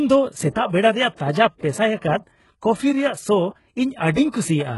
ᱩᱱᱫᱚ ᱥᱮᱛᱟᱜ ᱵᱮᱲᱟ ᱨᱮᱭᱟᱜ ᱛᱟᱡᱟ ᱯᱮᱥᱟᱭ ᱟᱠᱟᱫ ᱠᱚᱯᱷᱤ ᱨᱮᱭᱟᱜ ᱥᱚ ᱤᱧ ᱟᱹᱰᱤᱧ ᱠᱩᱥᱤᱭᱟᱜᱼᱟ